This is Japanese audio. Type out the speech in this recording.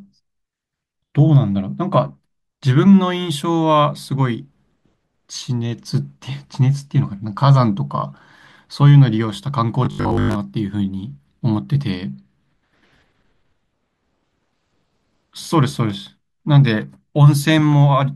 い。どうなんだろう。なんか、自分の印象はすごい地熱って、地熱っていうのかな、なんか火山とか、そういうのを利用した観光地が多いなっていうふうに思ってて、そうです、そうです。なんで、温泉もあり、